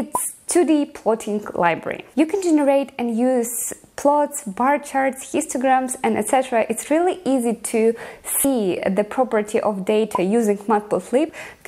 It's 2D plotting library. You can generate and use plots, bar charts, histograms and etc. It's really easy to see the property of data using Matplotlib